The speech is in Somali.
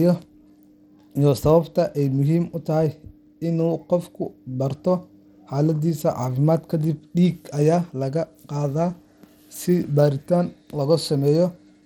iyo sababta ay muhiim u tahay in qofku barto xaaladdiisa caafimaad. Kadibna, dhiig ayaa laga qaadaa si baaritaan loogu sameeyo.